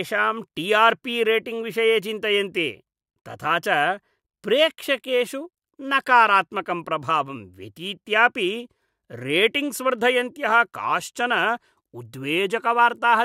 T R P rating विषये चिन्तयन्ति, तथा च प्रेक्षकेषु नकारात्मकं प्रभावं व्यतीत्यापि रेटिङ्ग्स् वर्धयन्त्यः काश्चन उद्वेजकवार्ताः